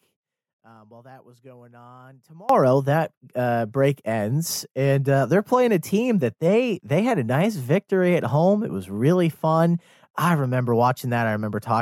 Tomorrow that uh, break ends, and uh, they're playing a team that they they had a nice victory at home. It was really fun. I remember watching that. I remember talking